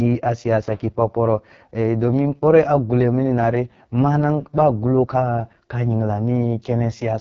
ni yi a siyasa ki pagh poroh, eh domin poreh a guleh mini nari manang ɓo a gulo ka yin gla a mi kene siyasa